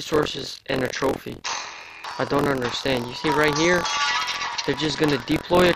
resources and a trophy. I don't understand. You see right here, they're just gonna deploy a